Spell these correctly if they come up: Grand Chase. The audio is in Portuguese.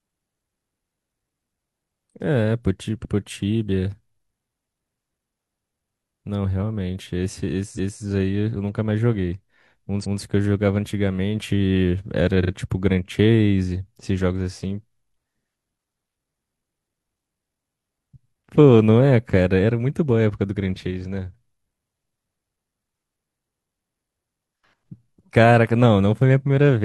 É, poti, poti, Não, realmente, esse- esses aí eu nunca mais joguei. Um dos que eu jogava antigamente era tipo Grand Chase, esses jogos assim. Pô, não é, cara? Era muito boa a época do Grand Chase, né? Caraca, não, não foi minha primeira